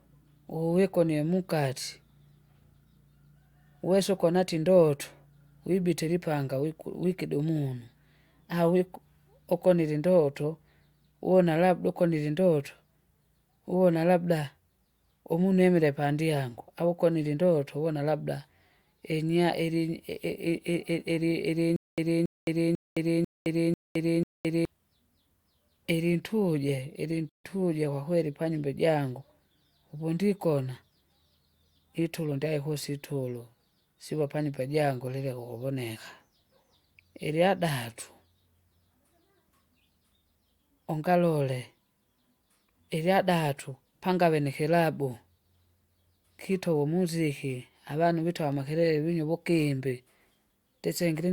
ukuvika unyemukatsi, uwese ukonati indoto wibitile ipanga wiku- wikidu umunu au wiku ukonile ukonile indoto uona labda ukonile indoto uwona labda umunu imile pandyangu au ukonile indoto uona labda inya- ilinyi- i- i- i- i- ili- ilinyau ilintuje ilintuje kwakweli panyumba ijangu uvundikona itulo ndyaikusi itulo sivapani pajangulile ukuvoneka, ilyadatu, ungalole, ilyadatu pangave nikilabu, kitove umuziki avanu vita amakelele vinyu uvukimbi ndisengire